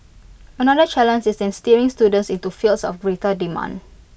another challenge is in steering students into fields of greater demand